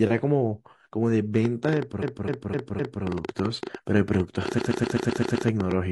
era como, como de venta de productos, pero de productos tecnológicos,